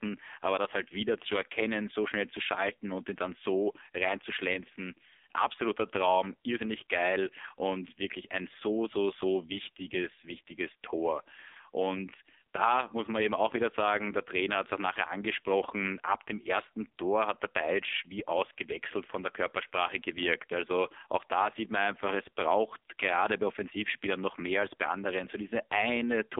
aber das halt wieder zu erkennen, so schnell zu schalten und und den dann so reinzuschlänzen. Absoluter Traum, irrsinnig geil und wirklich ein so, so, so wichtiges, wichtiges Tor. Und da muss man eben auch wieder sagen, der Trainer hat es auch nachher angesprochen, ab dem ersten Tor hat der Beitsch wie ausgewechselt von der Körpersprache gewirkt. Also auch da sieht man einfach, es braucht gerade bei Offensivspielern noch mehr als bei anderen. So diese eine